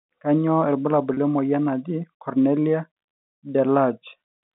kanyio irbulabul le moyian naji cornelia de large